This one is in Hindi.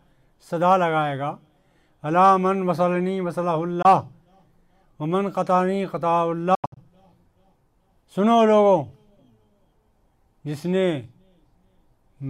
सदा लगाएगा अला मन वसलनी वसलाल्ला अमन क़तानी क़ताउल्ला सुनो लोगों जिसने